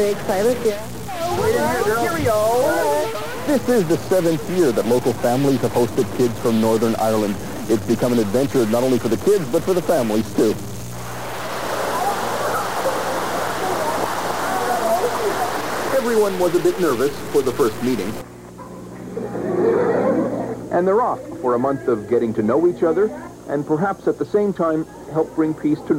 excited, yeah. This is the seventh year that local families have hosted kids from Northern Ireland. It's become an adventure not only for the kids, but for the families, too. Everyone was a bit nervous for the first meeting. And they're off for a month of getting to know each other and perhaps at the same time help bring peace to